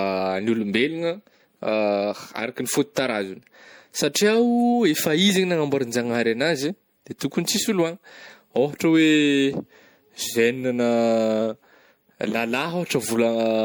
ny olombelogna araka ny foton-tarazo satria o, efa ih zegny nagnamboaran-jagnahary an'azy eh, de tokogny tsy soloagna, ôhatra hoe gène agna lalahy ôhatra vola